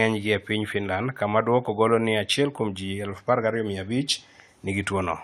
ng'enygi piny Finland, kama duoko golo ni achiel kuom ji 12,500 nigi tuono